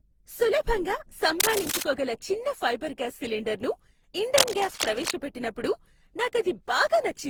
సులభంగా సంభాళించుకోగల చిన్న ఫైబర్ గ్లాస్ సిలిండరును ఇండేన్ గ్యాస్ ప్రవేశపెట్టినప్పుడు నాకది బాగా నచ్చింది.